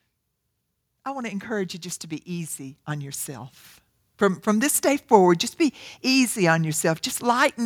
I want to encourage you just to be easy on yourself. From, from this day forward, just be easy on yourself. Just lighten